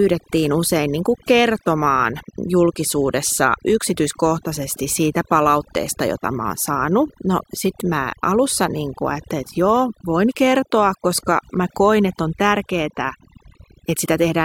pyydettiin usein niin kuin kertomaan julkisuudessa yksityiskohtaisesti siitä palautteesta, jota mä oon saanut. No sitten mä alussa niin kuin ajattelin, että joo, voin kertoa, koska mä koin, että on tärkeää – että sitä tehdään